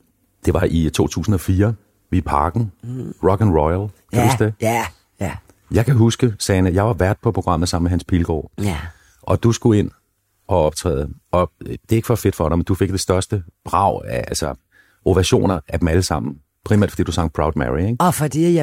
det var i 2004, vi i parken, mm. Rock and Royal. Kan ja, du det? Ja, ja. Jeg kan huske, Sane, jeg var vært på programmet sammen med Hans Pilgaard. Ja. Og du skulle ind og optræde. Og øh, det er ikke for fedt for dig, men du fik det største brag af, altså, ovationer af dem alle sammen. Primært fordi du sang Proud Mary, ikke? Og fordi jeg